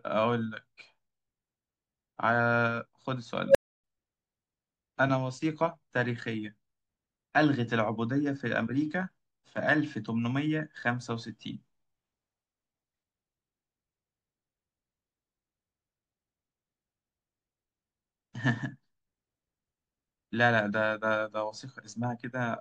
أقول لك ع- خد السؤال أنا وثيقة تاريخية ألغت العبودية في أمريكا في 1865 لا لا ده ده ده وثيقة اسمها كده